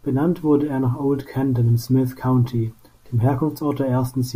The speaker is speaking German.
Benannt wurde er nach Old Canton im Smith County, dem Herkunftsort der ersten